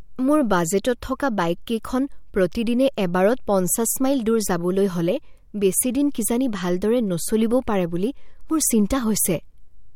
মোৰ বাজেটত থকা বাইককেইখন প্ৰতিদিনে এবাৰত পঞ্চাছ মাইল দূৰ যাবলৈ হ'লে বেছি দিন কিজানি ভালদৰে নচলিবও পাৰে বুলি মোৰ চিন্তা হৈছে।